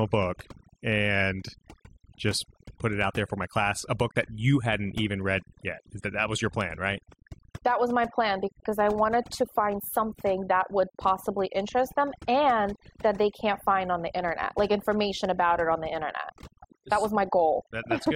book and just put it out there for my class a book that you hadn't even read yet is that that was your plan right that was my plan because i wanted to find something that would possibly interest them and that they can't find on the internet like information about it on the internet that was my goal that, that's